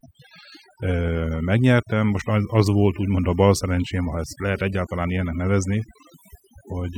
megnyertem. Most az, az volt úgymond a bal szerencsém, ha ezt lehet egyáltalán ilyennek nevezni, hogy